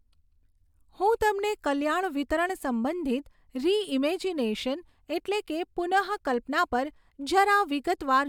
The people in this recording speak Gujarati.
હું તમને કલ્યાણ વિતરણ સંબંધિત રિઈમૅજિનેશન એટલે કે પુનઃકલ્પના પર જરા વિગતવાર